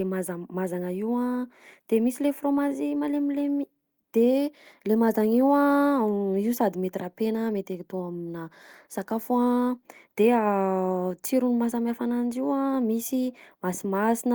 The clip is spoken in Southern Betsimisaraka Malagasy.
mazamazagna io a de misy le frômazy malemilemy, de le mazagna io io sady mety rapena, mety atao aminà sakafo a; de tsirony mahasamy hafa ananjy io a misy masimasina,